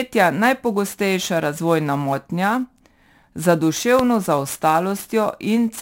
tretja najpogostejša razvojna motnja, za duševno zaostalostjo in